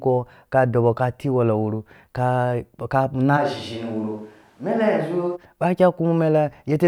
nkog, ka dobo ka tigh wolo wuru, ka, ka eh na ȝhiȝhi ni wuru. Mele yanza ɓa kyah kumo mela yete